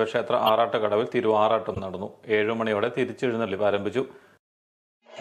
ശിവക്ഷേത്ര ആറാട്ട് കടവിൽ തിരു ആറാട്ടും നടന്നു ഏഴുമണിയോടെ തിരിച്ചെഴുന്നള്ളി ആരംഭിച്ചു